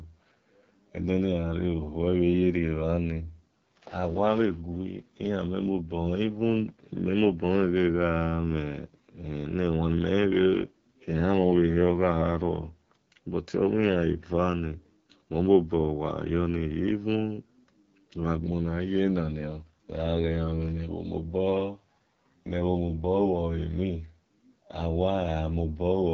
elamhen obhehe ogharo but oghilavevani mo mobor wa yoniyi even bhe-agbon naghiye nanian awa ebho moborluo